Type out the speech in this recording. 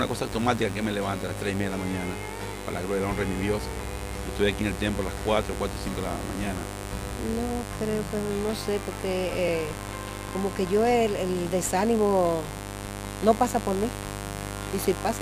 cosa automática que me levanta a las 3 y media de la mañana para la gloria y la honra de mi Dios. Y estoy aquí en el templo a las 4, 4 y 5 de la mañana. No, creo que no sé, porque eh, como que yo el, desánimo no pasa por mí. Y si pasa